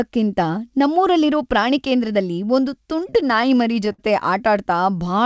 ನೋಡ್ಕೊಳಕ್ಕೇಂತ ನಮ್ಮೂರಲ್ಲಿರೋ ಪ್ರಾಣಿಕೇಂದ್ರದಲ್ಲಿ ಒಂದ್‌ ತುಂಟ್ ನಾಯಿಮರಿ‌ ಜೊತೆ ಆಟಾಡ್ತ ಭಾಳ